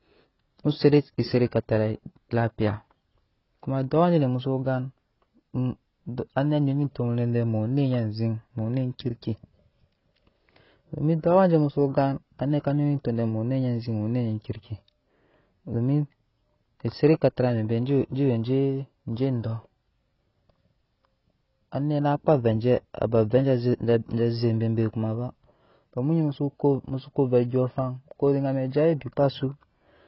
mu sere eset ekatarai lapiya kuma duk ide mu zo gan anet nuna etok me mu vɛ mu we onet nyi aziŋ onet krki muko gan awa jemuso gan anet nuna etok me mu vɛ muwe onet nyɛ aziŋ onet kirki domi eset ekatarai bebe jewu jewe eje dɔɔ anet na kpaa avɛ je ba avɛɛ je aze bebe kuma ba domi musoko musoko vɛɛ ondyɔɔŋafan ko muno je awa ebi kpaa zu.